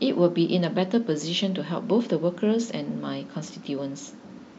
it will be in a better position to help both the workers and my constituents